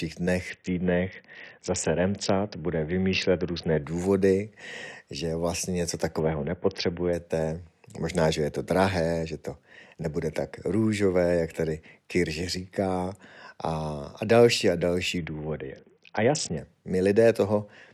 dnech, týdnech zase remcat, bude vymýšlet různé důvody, že vlastně něco takového nepotřebujete, možná, že je to drahé, že to nebude tak růžové, jak tady Kirž říká, a, a další a další důvody. A jasně, my lidé toho